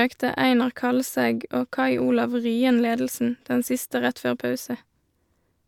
økte Einar Kalsæg og Kai Olav Ryen ledelsen, den siste rett før pause.